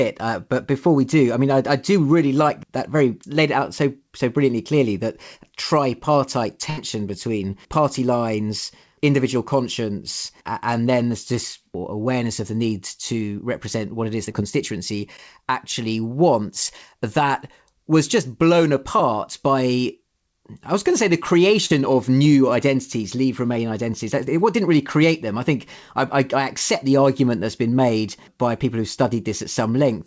bit. Uh, but before we do, I mean, I, I do really like that very laid out so so brilliantly clearly that tripartite tension between party lines, individual conscience and then there's this awareness of the need to represent what it is the constituency actually wants that was just blown apart by I was going to say the creation of new identities, leave remain identities. what didn't really create them. I think I, I, I, accept the argument that's been made by people who studied this at some length